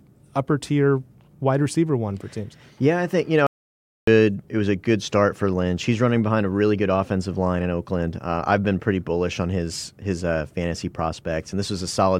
upper tier wide receiver one for teams. Yeah, I think you know good it was a good start for Lynch. He's running behind a really good offensive line in Oakland. Uh, I've been pretty bullish on his his uh, fantasy prospects, and this was a solid